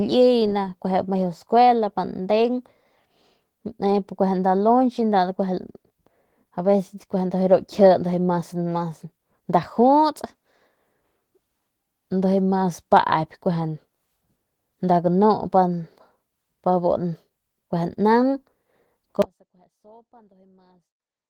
nuun laep nda lonche mas paap nda gnu pa bu kueje nan sopa.